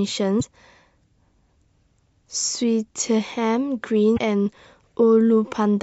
Commissions Swettenham Green and Ulu Pandan